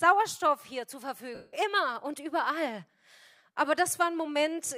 Sauerstoff hier zur Verfügung, immer und überall. Aber das war ein Moment,